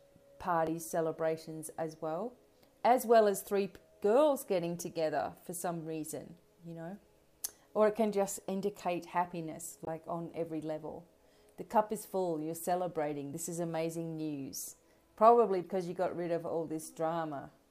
parties, celebrations as well, as well as three girls getting together for some reason, you know, or it can just indicate happiness, like on every level. The cup is full, you're celebrating. This is amazing news. Probably because you got rid of all this drama,